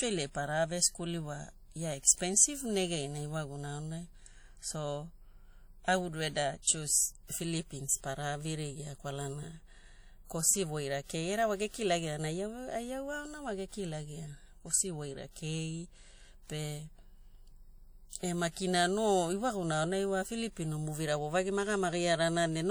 Australiai parave skuli wa ia expensive negeina ewaguna aonai. So I would rather choose Phillipines para virigia kwalana kosi voira kei era wa gekilagina ia ai au ao na gekilagiana kosi voira kei pe e makina no ewaguna aonai wa Filipino movie ra voovagi magama giarana ne